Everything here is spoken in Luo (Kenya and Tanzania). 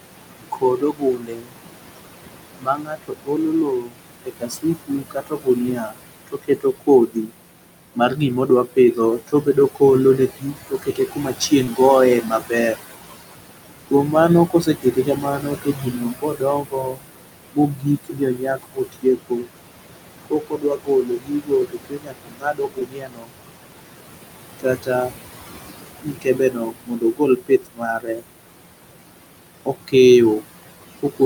kod ogunde ma ngato olo loo e kasuku kata ogunia to oketo kodhi mar gima odwa pidho to obedo ka oolone pii tokete kuma chieng goye maber. Kuom mano kosekete kamano to gino bo dongo ma ogik ni onyak ma otieko, ko kodwa ogolo gigo to chuno mondo ongad ogunia no kata mkebe no mondo ogol pith mare okeyo ko kuom mano